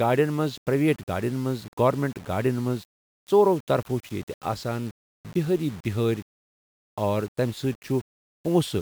گاڑٮ۪ن منٛز پریویٹ گاڑٮ۪ن منٛز گورمینٛٹ گاڑٮ۪ن منٛز ژورو طرفو چھ ییٚتہِ آسان ہہٲرٕے بہٲرۍ اور تَمہِ سۭتۍ چھُ پۄنٛسہٕ